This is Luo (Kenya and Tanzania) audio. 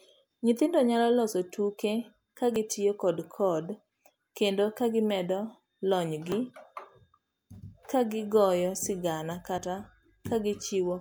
Nyithindo nyalo loso tuke kagitiyo kod code kendo ka gimedo lonygi kagigoyo sigana kata kagichiwo